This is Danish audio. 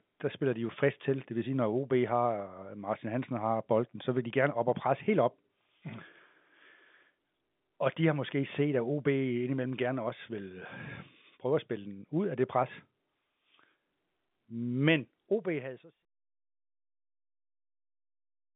der spiller de jo frisk til. Det vil sige, når OB har, øh, Martin Hansen har bolden, så vil de gerne op og presse helt op. Mm. Og de har måske set, at OB indimellem gerne også vil prøve at spille den ud af det pres. Men OB havde så set, at når Hvidovre gør det,